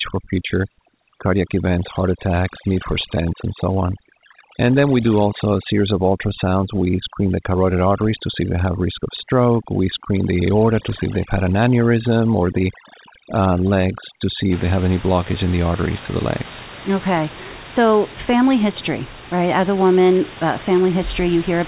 for future cardiac events, heart attacks, need for stents, and so on. And then we do also a series of ultrasounds. We screen the carotid arteries to see if they have risk of stroke. We screen the aorta to see if they've had an aneurysm or the uh, legs to see if they have any blockage in the arteries to the legs. Okay. So, family history, right? As a woman, uh, family history, you hear